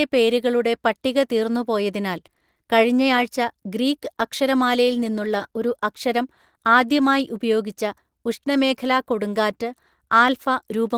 പേരുകളുടെ പട്ടിക തീർന്നുപോയതിനാൽ കഴിഞ്ഞയാഴ്ച ഗ്രീക്ക് അക്ഷരമാലയിൽ നിന്നുള്ള ഒരു അക്ഷരം ആദ്യമായി ഉപയോഗിച്ച ഉഷ്ണമേഖലാ കൊടുങ്കാറ്റ് ആൽഫ